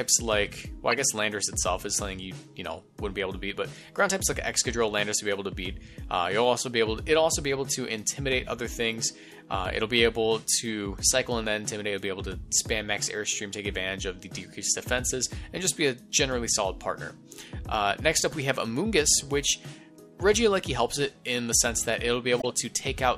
types like, well, I guess Landorus itself is something you, you know, wouldn't be able to beat, but ground types like Excadrill, Landorus to be able to beat. Uh, you'll also be able, to, it'll also be able to intimidate other things. Uh, it'll be able to cycle and then intimidate, it'll be able to spam max airstream, take advantage of the decreased defenses, and just be a generally solid partner. Uh, next up, we have Amoonguss, which Regieleki helps it in the sense that it'll be able to take out